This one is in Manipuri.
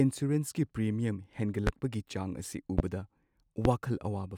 ꯏꯟꯁꯨꯔꯦꯟꯁꯀꯤ ꯄ꯭ꯔꯤꯃꯤꯌꯝ ꯍꯦꯟꯒꯠꯂꯛꯄꯒꯤ ꯆꯥꯡ ꯑꯁꯤ ꯎꯕꯗ ꯋꯥꯈꯜ ꯑꯋꯥꯕ